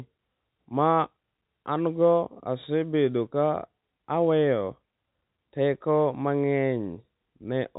ma an-go, asebedo ka aweyo teko mang’eny, ne